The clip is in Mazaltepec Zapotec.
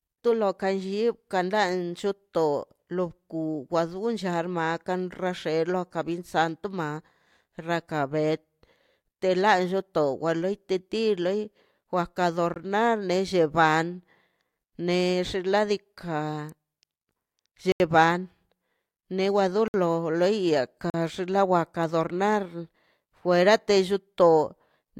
to lo kan llikien lan choto lob ku kwa llonch kan rexe lo antoma rraka bet te la lloto wa loi te ti loi waka adornar ne lle ban nex ladika lleban newa do lo loiaka waxa rraka adornar fuera te lluto